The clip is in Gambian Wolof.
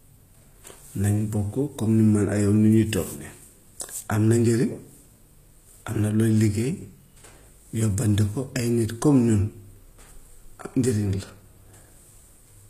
nañ bokk comme nii man ak yow ni ñu toog nii am na njëriñ, am na looy liggéey yóbbante ko ay nit comme ñun ab njëriñ la,